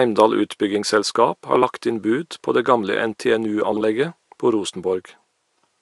Heimdal utbyggingsselskap har lagt inn bud på det gamle NTNU-anlegget på Rosenborg.